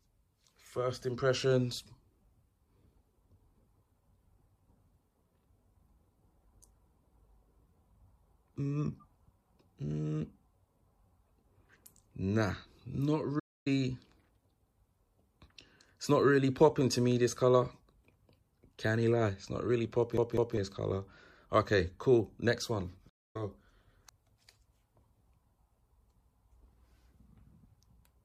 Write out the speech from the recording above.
First impressions. Mm. Mm. Nah, not really. It's not really popping to me, this colour. Can he lie, it's not really popping this colour. Okay, cool. Next one. go.